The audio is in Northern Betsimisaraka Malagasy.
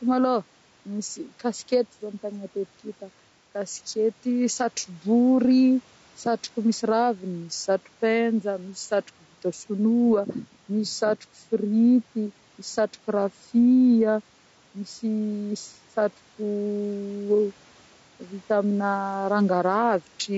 malôha: misy kaskety zô ny tegna matetika hita kaskety, satro-bory, satroka misy raviny, misy satro-penja, misy satroka vita sonoa, misy satroka fripy, misy satroka rafia, misy-y-y satroka-a-a-a vita amina rangaravitry.